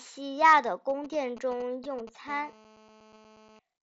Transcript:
细亚的宫殿中用餐。